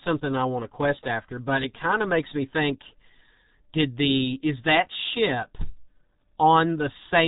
something I want to quest after, but it kind of makes me think: Did the is that ship on the same